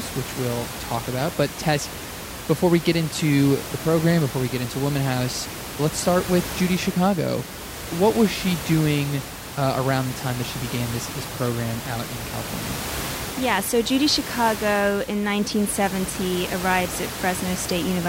which we'll talk about. But, Tess, before we get into the program, before we get into Womanhouse, let's start with Judy Chicago. What was she doing uh, around the time that she began this this program out in California. Yeah, so Judy Chicago in 1970 arrives at Fresno State